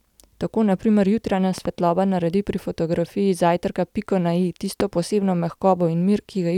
Tako na primer jutranja svetloba naredi pri fotografiji zajtrka piko na i, tisto posebno mehkobo in mir, ki ga